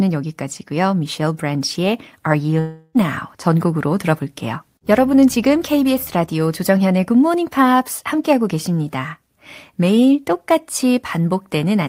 여기까지고요. 미셸 브랜치의 Are You Now 전곡으로 들어볼게요. 여러분은 지금 KBS 라디오 조정현의 Good Morning Pops 함께하고 계십니다. 매일 똑같이 반복되는